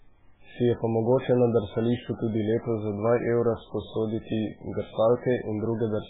Si je pa mogoče na drsališču tudi letos za dva evra sposoditi drsalke in druge